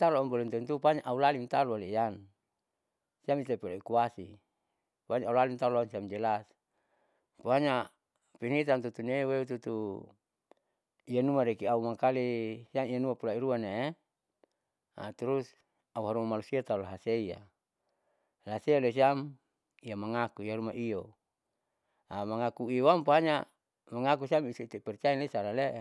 talua balom tentu paling aulaling taluauweiyan siam tapoleaukoasi pohanya aulaling talusiam jelas pohanya pinahiit siam tutunieu'e tutu iyanuma reki aumangkali siam eunuma polairuaneiye terus auharuma malusia talahaseiya hasia lesiam iya mangaku iyaruma iyo mangaku iyoam pohanya mangaku siam isatipercaya lesa alale'e.